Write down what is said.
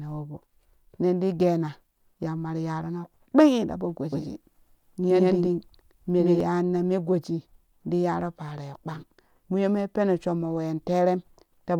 wobo nenti gena yammato yarono kpin tapo goji niyon ding mere yanna me goji ti yaro paroi kpang muyo moi peno shommo wen terem tapo